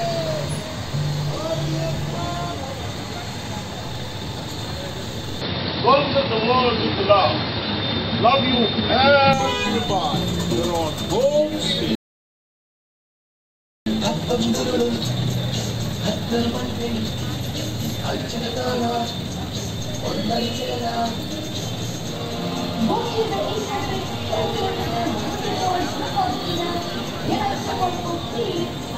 Those of the world who love. Love you everybody. We're on whole skin. Yes, I will see.